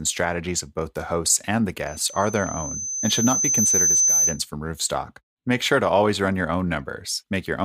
strategies of both the hosts and the guests are their own and should not be considered as guidance from Roofstock. Make sure to always run your own numbers, make your